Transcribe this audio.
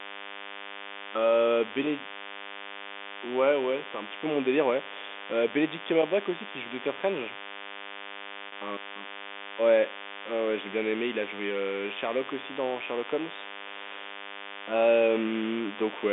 Euh, Béné- Ouais, ouais, c'est un petit peu mon délire, ouais. Euh, Benedict Cumberbatch aussi, qui joue Doctor Strange. Un- un- Ouais, ouais, ouais, j'ai bien aimé. Il a joué euh, Sherlock aussi dans Sherlock Holmes. Euh, donc ouais,